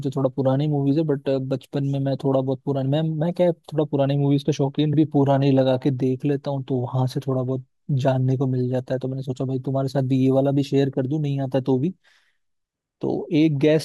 से थोड़ा पुरानी मूवीज है बट बचपन में मैं थोड़ा बहुत पुरानी मैं मैं क्या थोड़ा पुरानी मूवीज का शौकीन भी पूरा नहीं लगा के देख लेता हूँ तो वहां से थोड़ा बहुत जानने को मिल जाता है तो मैंने सोचा भाई तुम्हारे साथ भी ये वाला भी शेयर कर दूं नहीं आता तो भी तो एक गैस